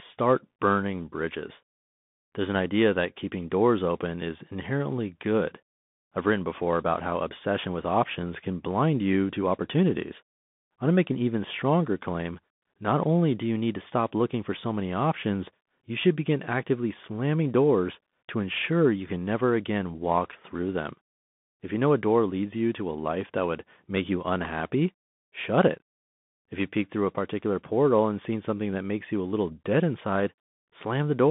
Start burning bridges. There's an idea that keeping doors open is inherently good. I've written before about how obsession with options can blind you to opportunities. I want to make an even stronger claim. Not only do you need to stop looking for so many options, you should begin actively slamming doors to ensure you can never again walk through them. If you know a door leads you to a life that would make you unhappy, shut it. If you peek through a particular portal and seen something that makes you a little dead inside, slam the